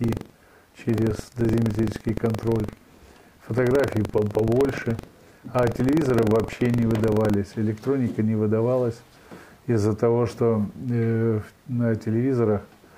через дозиметрический контроль. Фотографий побольше, а телевизоры вообще не выдавались, электроника не выдавалась из-за того, что э, на телевизорах,